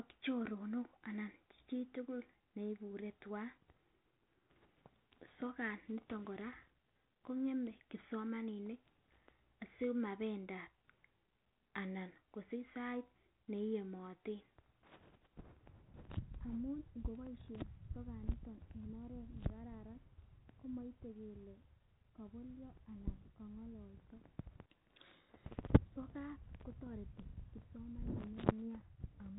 ak choronok anan chitukul neibure twan. sokat niton koraa kongeme kipsomaninit simapendat anan kosich sait neiyemoten amun ngeboishen sokat en oret nekararn komoite lkele kobolyo anan kongololso. sokat kotoretik nian amun